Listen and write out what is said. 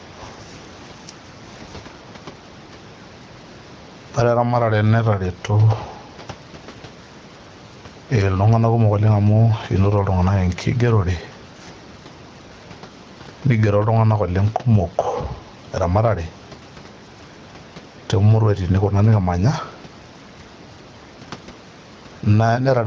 Ore eramatare netareto iltung'anak kumok oleng amu inoto iltung'anak enkigerore, nigero iltung'anak oleng kumok eramatare, tomuruaritin kuna nikimanya, netareto